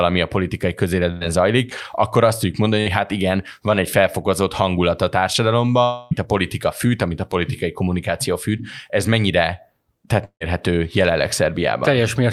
ami a politikai közéletben zajlik, akkor azt tudjuk mondani, hogy hát igen, van egy felfokozott hangulat a társadalomban, a politika fűt, amit a politikai kommunikáció fűt, ez mennyire tetten érhető jelenleg Szerbiában. Teljes